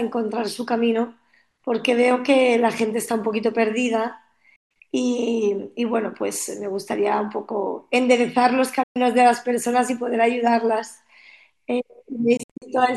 encontrar su camino porque veo que la gente está un poquito perdida y, y bueno, pues me gustaría un poco enderezar los caminos de las personas y poder ayudarlas. Eh, me he inscrito a